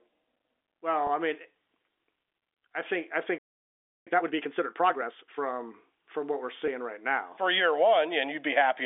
Well, I mean, I think I think that would be considered progress from from what we're seeing right now for year one, and you'd be happy